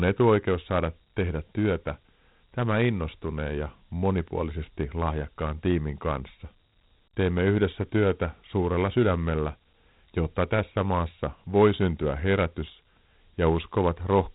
etuoikeus saada tehdä työtä tämä innostuneen ja monipuolisesti lahjakkaan tiimin kanssa – Teemme yhdessä työtä suurella sydämellä, jotta tässä maassa voi syntyä herätys ja uskovat